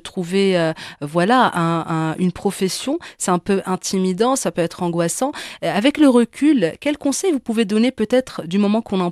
trouver voilà, une profession. C'est un peu intimidant, ça peut être angoissant. Avec le recul, quel conseil vous pouvez donner peut-être du moment qu'on en